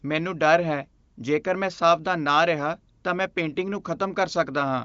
ਮੈਨੂੰ ਡਰ ਹੈ ਜੇਕਰ ਮੈਂ ਸਾਵਧਾਨ ਨਾ ਰਿਹਾ ਤਾਂ ਮੈਂ ਪੇਂਟਿੰਗ ਨੂੰ ਖ਼ਤਮ ਕਰ ਸਕਦਾ ਹਾਂ।